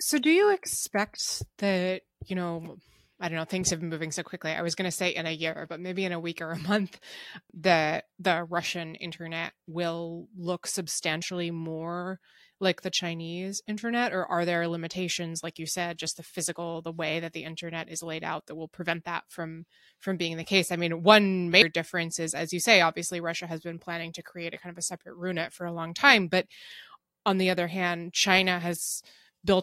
So do you expect that, you know, I don't know, things have been moving so quickly. I was going to say in a year, but maybe in a week or a month, that the Russian internet will look substantially more like the Chinese internet, or are there limitations, like you said, just the physical, the way that the internet is laid out that will prevent that from from being the case? I mean, one major difference is, as you say, obviously Russia has been planning to create a kind of a separate RUNET for a long time, but on the other hand, China has built